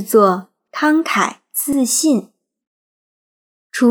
座慷慨自信，处